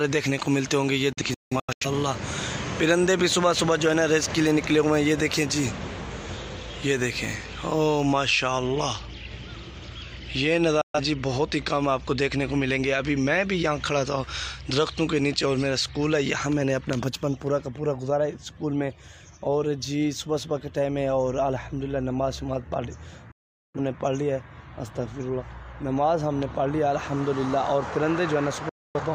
देखने को मिलते होंगे ये देखें जी माशा परिंदे भी सुबह सुबह जो है ना रेस के लिए निकले हुए हैं ये देखें जी ये देखें ओ माशा ये नज़ारे जी बहुत ही कम आपको देखने को मिलेंगे अभी मैं भी यहाँ खड़ा था दरख्तों के नीचे और मेरा स्कूल है यहाँ मैंने अपना बचपन पूरा का पूरा गुजारा है स्कूल में और जी सुबह सुबह के टाइम है और अल्हम्दुलिल्लाह नमाज शमाज पढ़ ली हमने पढ़ ली है अस्तफिर नमाज हमने पढ़ ली अल्हम्दुलिल्लाह और परिंदे जो है ना सुबह